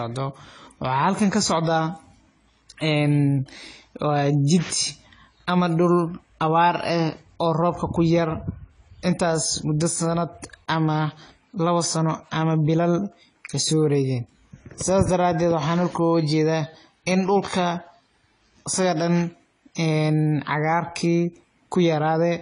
kasocdo waxa halkaan kasocdo een waa jid ama dhul abaar eh oo roobka kuyar intaas mudo sanad ama labo sano ama bilala ksoo wareekatey sida dataateed waxa halkaan uga jeeda in dhulka asigan dhan cagaarkii ku yaraade